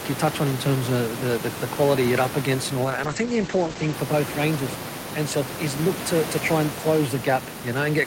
you touch on in terms of the, the, the quality you're up against and all that, and I think the important thing for both Rangers and Celtic is look to, to try and close the gap, you know, and get